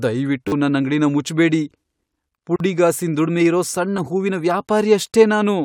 ದಯ್ವಿಟ್ಟು ನನ್ ಅಂಗ್ಡಿನ ಮುಚ್ಬೇಡಿ. ಪುಡಿಗಾಸಿನ್ ದುಡ್ಮೆ ಇರೋ ಸಣ್ಣ ಹೂವಿನ್ ವ್ಯಾಪಾರಿ ಅಷ್ಟೇ ನಾನು.